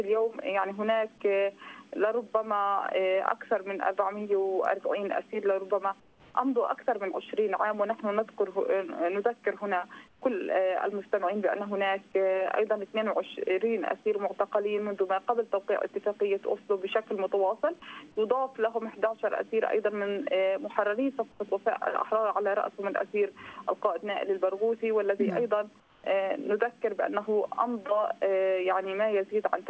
اليوم يعني هناك لربما آه، أكثر من 440 أسير لربما أمضوا أكثر من 20 عام ونحن نذكر نذكر هنا كل آه، المستمعين بأن هناك آه، أيضا 22 أسير معتقلين منذ ما قبل توقيع اتفاقية أوسلو بشكل متواصل يضاف لهم 11 أسير أيضا من آه، محرري صفقة وفاء الأحرار على رأسهم الأسير القائد نائل البرغوثي والذي نعم. أيضا نذكر بأنه أمضى يعني ما يزيد عن